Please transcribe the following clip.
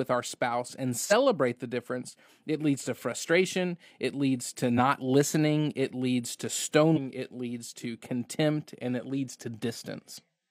with our spouse and celebrate the difference, it leads to frustration, it leads to not listening, it leads to stonewalling, it leads to contempt, and it leads to distance.